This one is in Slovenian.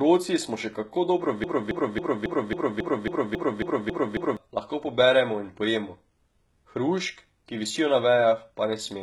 Otroci smo še kako dobro lahko poberemo in pojemo, hrušk, ki visijo na vejah, pa ne